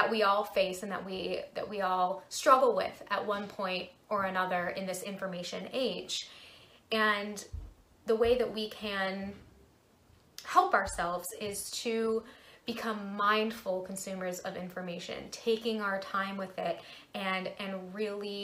we all face and that we that we all struggle with at one point or another in this information age. And the way that we can help ourselves is to become mindful consumers of information, taking our time with it and and really